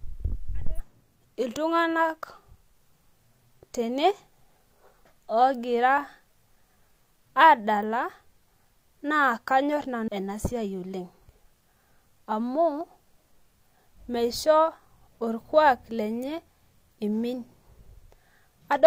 adolita iltunganak tene ongira adala, na kanyorr nanu ena siai oleng, amu meisho olkuak lenye emin, kadol